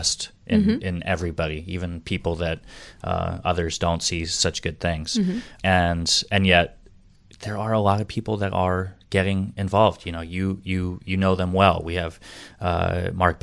best in, mm-hmm. in everybody, even people that uh, others don't see such good things. Mm-hmm. And and yet there are a lot of people that are getting involved. You know, you you you know them well. We have uh, Mark